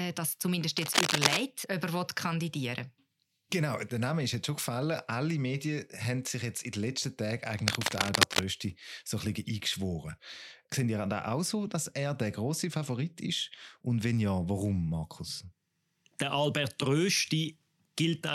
äh, das zumindest jetzt überlegt, über was kandidieren will. Genau, der Name ist jetzt schon gefallen. Alle Medien haben sich jetzt in den letzten Tagen eigentlich auf den Albert Rösti so ein bisschen eingeschworen. Sehen ihr da auch so, dass er der große Favorit ist? Und wenn ja, warum, Markus? Der Albert Rösti gilt